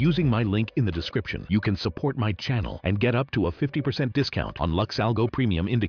using my link in the description, you can support my channel and get up to a 50% discount on Luxalgo Premium